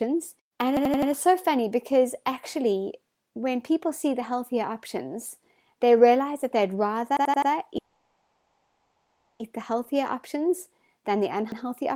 options. And it's so funny because actually, when people see the healthier options, they realize that they'd rather eat the healthier options than the unhealthy